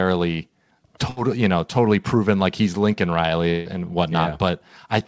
total, you know, totally proven like he's Lincoln Riley and and whatnot. Yeah. But I